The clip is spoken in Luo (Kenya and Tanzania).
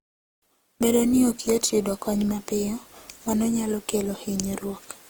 Bedo ni ok yot yudo kony mapiyo, mano nyalo kelo hinyruok.